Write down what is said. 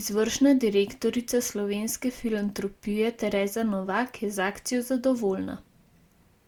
Izvršna direktorica Slovenske filantropije Tereza Novak je z akcijo zadovoljna.